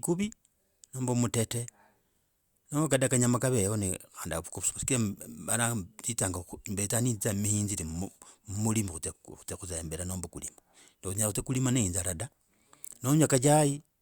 nomba mutete no kada kanyama kaveho, ne, khandi auukuse. Sigara mbarara, mbeza nendiza mu mihinzi, mu mulimi kuzya, kuzya kuzembira nomba kulima, nonywa kachai.